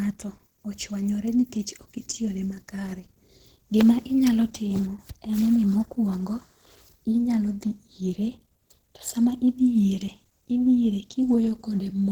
ngato ochwanyore nikech ok itiyone makare, gima inyalo timo en ni mokwongo inyalo dhi ire to sama idhi ire, idhi ire kiwuoyo kode